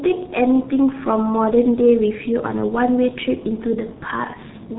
take anything from modern day with you on a one way trip into the past